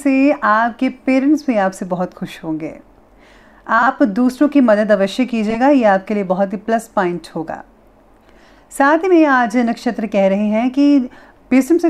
से आपके पेरेंट्स भी आपसे बहुत खुश होंगे आप दूसरों की मदद अवश्य कीजिएगा ये आपके लिए बहुत ही प्लस पॉइंट होगा साथ ही में आज नक्षत्र कह रहे हैं कि पेशम से